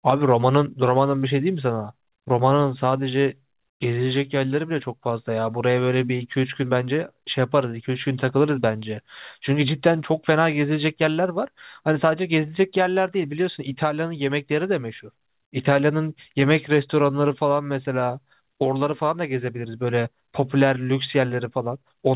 Abi romanın romanın bir şey değil mi sana? Romanın sadece gezilecek yerleri bile çok fazla ya. Buraya böyle bir iki üç gün bence şey yaparız. iki üç gün takılırız bence. Çünkü cidden çok fena gezilecek yerler var. Hani sadece gezilecek yerler değil biliyorsun İtalya'nın yemekleri de meşhur. İtalya'nın yemek restoranları falan mesela oraları falan da gezebiliriz böyle popüler lüks yerleri falan.